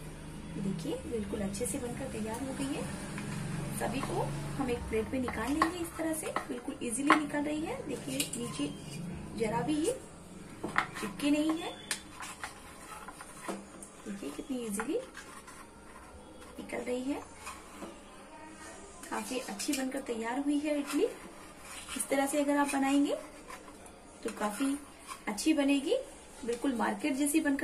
देखिए बिल्कुल अच्छे से बनकर तैयार हो गई है सभी को हम एक प्लेट में निकाल लेंगे इस तरह से बिल्कुल इजीली निकल रही है देखिए नीचे जरा भी ये चिपकी नहीं है देखिए कितनी इजीली निकल रही है काफी अच्छी बनकर तैयार हुई है इडली इस तरह से अगर आप बनाएंगे तो काफी अच्छी बनेगी बिल्कुल मार्केट जैसी बनकर